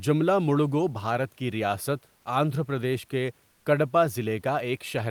جملہ مڑوگو بھارت کی ریاست آندھرا پردیش کے کڈپہ ضلع کا ایک شہر